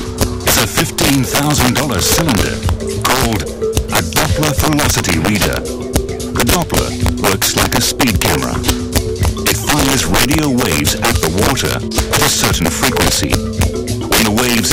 is a $15,000 cylinder called a Doppler Velocity Reader. The Doppler works like a speed camera. It fires radio waves at the water at a certain frequency. When the waves